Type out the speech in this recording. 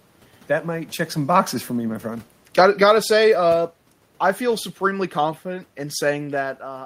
that might check some boxes for me, my friend. Got gotta say, uh, I feel supremely confident in saying that uh,